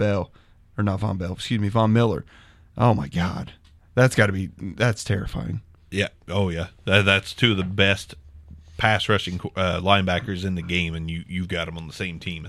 Bell or not Von Bell, excuse me, Von Miller. Oh my God, that's got to be that's terrifying. Yeah. Oh yeah. That, that's two of the best pass rushing uh, linebackers in the game, and you you've got them on the same team.